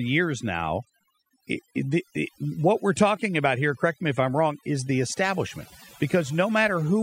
years now, it, it, what we're talking about here, correct me if I'm wrong, is the establishment. Because no matter who